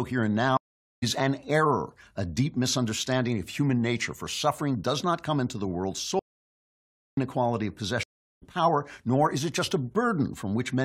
here and now is an error, a deep misunderstanding of human nature, for suffering does not come into the world solely inequality of possessions power, nor is it just a burden from which men